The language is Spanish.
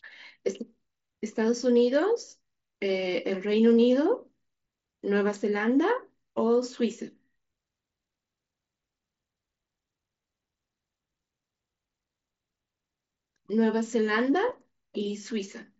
Est- ¿Estados Unidos, eh, el Reino Unido, Nueva Zelanda o Suiza? Nueva Zelanda y Suiza.